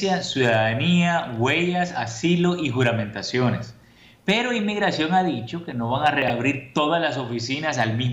ciudadanía, huellas, asilo y juramentaciones. Pero inmigración ha dicho que no van a reabrir todas las oficinas al